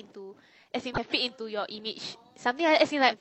into as in can fit into your image something like that as in